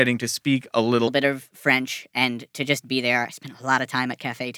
getting to speak a little bit of French and to just be there. I spent a lot of time at cafe